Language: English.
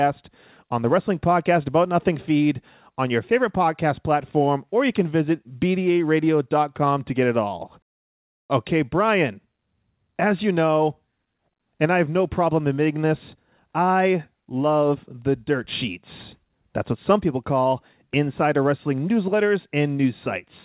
on the Wrestling Podcast About Nothing feed, on your favorite podcast platform, or you can visit bdaradio.com to get it all. Okay, Brian, as you know, and I have no problem admitting this, I love the dirt sheets. That's what some people call insider wrestling newsletters and news sites.